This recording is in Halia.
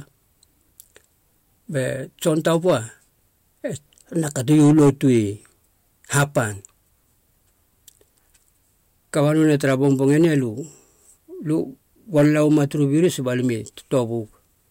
be john taufa ena katea u lotu i hapan, kaba nonei tara bongbong eni alo- alo u golala uama turu biris balia mi totobug,